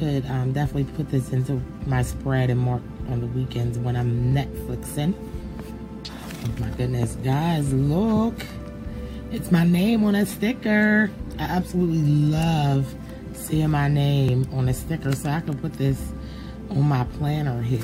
could um, definitely put this into my spread and mark on the weekends when I'm Netflixing. Oh my goodness, guys, look. It's my name on a sticker. I absolutely love seeing my name on a sticker. So I can put this on my planner here.